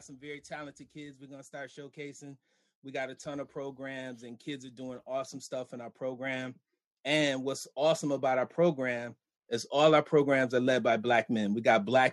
some very talented kids. We're gonna start showcasing. We got a ton of programs, and kids are doing awesome stuff in our program. And what's awesome about our program is all our programs are led by black men. We got black